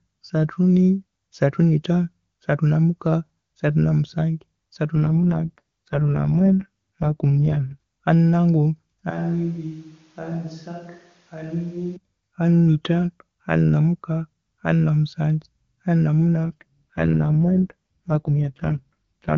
asathu nini, asathu ni thanu, asathu na mukagha, asathu na musangyu, asathu na munani, asathu na mwenda, makumi ani, ani na nguma, ani nibiri, ani nisathu, ani nini, ani ni thanu, ani na mukagha, ani namusangyu, ani na munani, ani na mwenda, makumi athanu, athanu